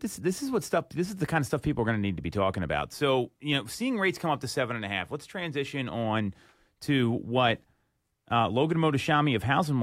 this this is what stuff. This is the kind of stuff people are going to need to be talking about. So you know, seeing rates come up to seven and a half. Let's transition on to what uh, Logan Mohtashami of House